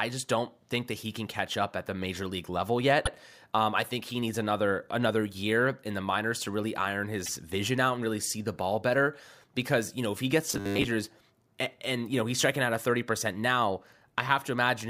I just don't think that he can catch up at the major league level yet. Um, I think he needs another another year in the minors to really iron his vision out and really see the ball better. Because you know, if he gets to the majors, and you know he's striking out at 30% now i have to imagine